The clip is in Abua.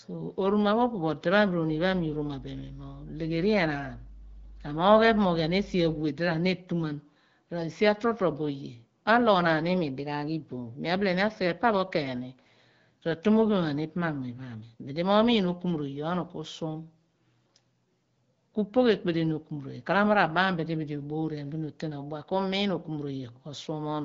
So oroma pho opo pho ode pho ame r´oniin pho anii urooma bo iimi mo leghere enaan amoogh ephomoghen esi awe di r`ana etuman esi a´totrobo oye aloghonaan inii dighaash iboom mi abike ni asghe pa pho ooni ken ratomughom aaighan isam anmuny ami bull mo miin okumoor oye onina ku/suon ku/pogh ekpellen okumoroye ghalamo r`abaam buli, buli oboorian oton odua, ku miin okumo oye ku osuon